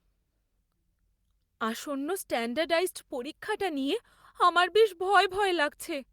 আসন্ন স্ট্যান্ডার্ডাইজড পরীক্ষাটা নিয়ে আমার বেশ ভয় ভয় লাগছে।